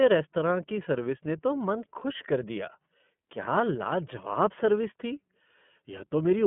Restaurant की सर्विस ने तो मन खुश कर दिया। क्या लाजवाब सर्विस थी। यह तो मेरी